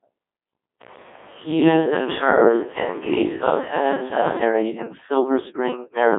He is interred in Gate of Heaven Cemetery in Silver Spring, Maryland.